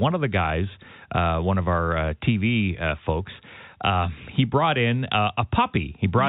one of the guys, uh, one of our uh, TV uh, folks, uh, he brought in a puppy. He brought